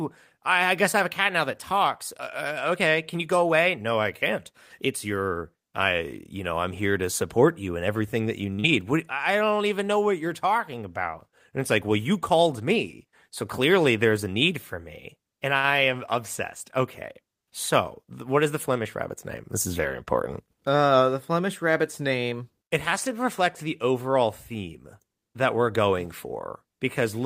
I, I, guess I have a cat now that talks. Uh, uh okay, can you go away? No, I can't. It's your I, you know, I'm here to support you in everything that you need. What, I don't even know what you're talking about. And it's like, well, you called me. So clearly there's a need for me. And I am obsessed. Okay. So, what is the Flemish rabbit's name? This is very important. Uh, the Flemish rabbit's name. It has to reflect the overall theme that we're going for because